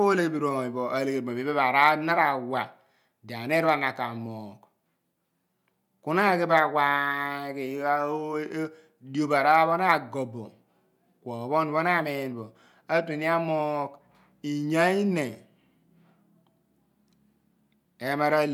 olephriy oony pho alegheri pho mo iphen pho araar di na ra wa di aniir pha na ka mogh ku na aghi bo awaghi dioph araar pho na g agohboh kuo phon pho na amiin bo atue ni amogh inya ine ema